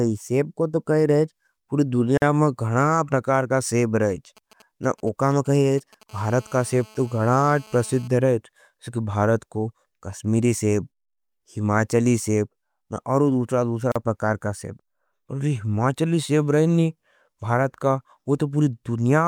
भाई, सेब को तो कही रहेज, पुरी दुनिया में गणा प्रकार का सेब रहेज न उका में कही रहेज। भारत का सेब तो गणाज प्रसिद्ध हरेज सकी भारत को कस्मीरी सेब, हिमाचली सेब, न अरो दूसरा दूसरा प्रकार का सेब हिमाचली सेब रहेज न। भारत का, वो तो पुरी दुनिया